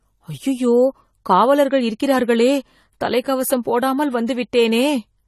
அய்யய்யோ காவலர்கள் இருக்கிறார்களே தலைக்கவசம் போடாமல் வந்து விட்டேனே